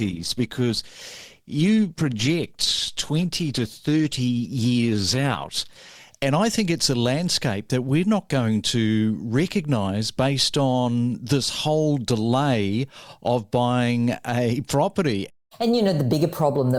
because you project 20 to 30 years out. And I think it's a landscape that we're not going to recognize based on this whole delay of buying a property. And you know, the bigger problem that